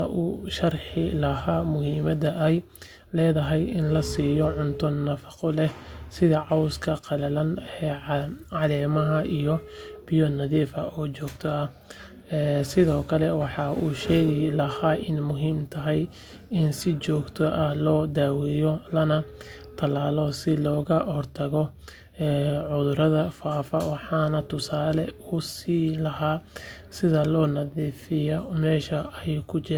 usharci laha muxiimada ay ledahay in lasiyo cunto nafago leh ,sidha cooska qalalen calemaha iyo biyo nadiif ah oo jogto ah, sidhokale waxa ishegi lahay in muxii tahay in si jogto ah lodaweyo lanatalalo si logahortago cudurada faafa, waxana tusale usin laha sidha lonadifiyo mesha ay kujiraan